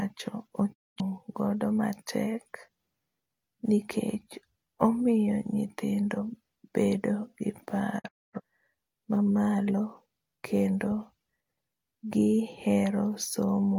owacho ochung' godo matek, nikech omiyo nyithindo bedo gi paro ma malo kendo gihero somo